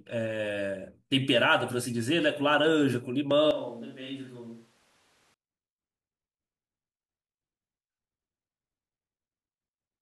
é, temperada, por assim dizer, né? Com laranja, com limão, depende do...